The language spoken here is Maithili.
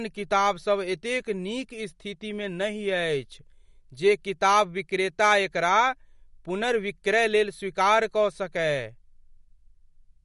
किताब एतेक नीक स्थितिमे नहि अछि जे किताब विक्रेता एकरा पुनर्विक्रय लेल स्वीकार कऽ सकय।